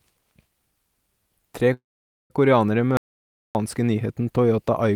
Tre koreanere japanske nyheten Toyota